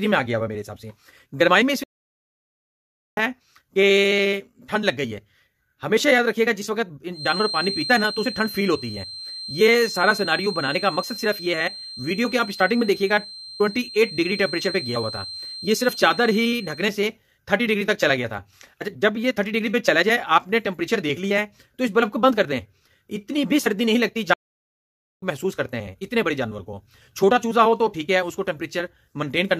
में आ गया हुआ मेरे हिसाब से गर्माई में इस है कि ठंड लग गई है हमेशा याद रखिएगा जिस वक्त जानवर पानी पीता है ना तो उसे ठंड फील होती है ये सारा सिनारियो बनाने का मकसद सिर्फ ये है वीडियो के आप स्टार्टिंग में देखिएगा 28 डिग्री टेम्परेचर पे गया हुआ था ये सिर्फ चादर ही ढकने से 30 डिग्री तक चला गया था अच्छा जब ये 30 डिग्री पे चला जाए आपने टेम्परेचर देख लिया है तो इस बल्ब को बंद कर दें इतनी भी सर्दी नहीं लगती जानवर महसूस करते हैं इतने बड़े जानवर को छोटा चूजा हो तो ठीक है उसको टेम्परेचर मेंटेन करना